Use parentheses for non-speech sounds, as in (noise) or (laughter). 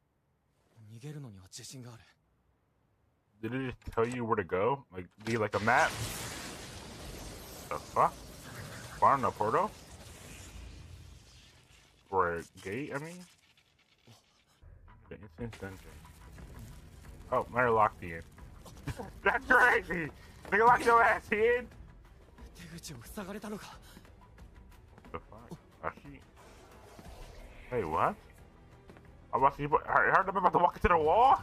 Did it tell you where to go? Like, be like a map? The fuck? Barn no portal? Or a gate, I mean? The instant dungeon. Oh, Mario locked the in. (laughs) That's crazy! Nigga locked your ass in! The fuck? Hey, oh, what? I must keep, I heard about to walk into the wall.